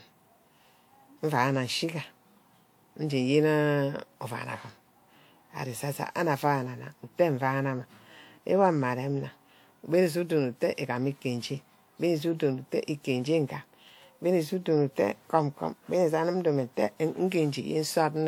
muana nishiga. nije înyen avahara íre ísaí-ísaí, onung avananang nte muanama, bíemí udometa, ígamí îket nj́e bièní udo-wo-te íkere jen ngam, bîení udonne nte come-come, anip nige domente yene insort